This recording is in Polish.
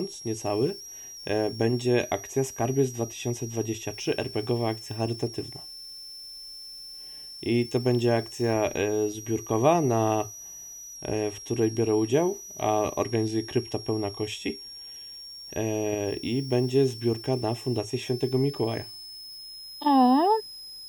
niecały, e, będzie akcja Skarbiec 2023, RPGowa akcja charytatywna. I to będzie akcja e, zbiórkowa, na, w której biorę udział, a organizuję Krypta Pełna Kości. I będzie zbiórka na Fundację Świętego Mikołaja. O,